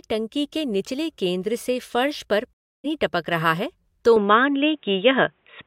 टंकी के निचले केंद्र से फर्श पर पानी टपक रहा है तो मान लें कि यह